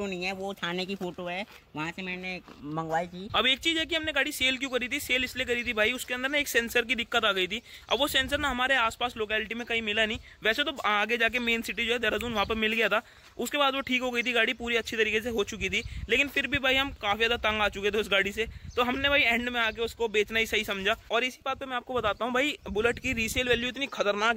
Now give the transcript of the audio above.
नहीं है वो थाने की फोटो है वहाँ से मैंने मंगवाई थी अब एक चीज़ है कि हमने गाड़ी सेल क्यों करी थी सेल इसलिए करी थी भाई उसके अंदर ना एक सेंसर की दिक्कत आ गई थी अब वो सेंसर ना हमारे आसपास लोकेलिटी में कहीं मिला नहीं वैसे तो आगे जाके मेन सिटी जो है देहरादून वहाँ पर मिल गया था उसके बाद वो ठीक हो गई थी गाड़ी पूरी अच्छी तरीके से हो चुकी थी लेकिन फिर भी भाई हम काफ़ी ज़्यादा तंग आ चुके थे उस गाड़ी से तो हमने भाई एंड में आके उसको बेचना ही सही समझा और इसी बात पे मैं आपको बताता हूँ भाई बुलेट की रीसेल वैल्यू इतनी खतरनाक